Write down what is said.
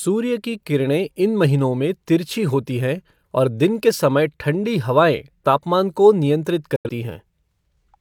सूर्य की किरणें इन महीनों में तिरछी होती हैं और दिन के समय ठंडी हवाएं तापमान को नियंत्रित करती हैं।